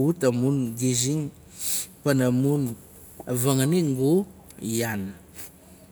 amun gizing pana mun vanganing gu yaan.